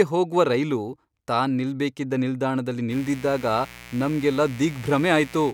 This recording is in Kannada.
ಹೋಗ್ವ ರೈಲು ತಾನ್ ನಿಲ್ಬೇಕಿದ್ದ ನಿಲ್ದಾಣದಲ್ಲಿ ನಿಲ್ದಿದ್ದಾಗ ನಮ್ಗೆಲ್ಲಾ ದಿಗ್ಭ್ರಮೆ ಆಯ್ತು.